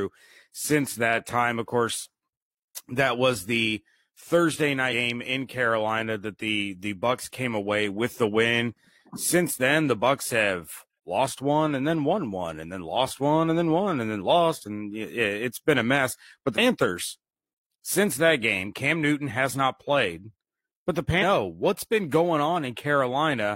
since that time. Of course, that was the Thursday night game in Carolina that the the Bucks came away with the win. Since then, the Bucks have lost one and then won one and then lost one and then won and then lost. And it's been a mess. But Panthers, since that game, Cam Newton has not played, but the Panthers 0. What's been going on in Carolina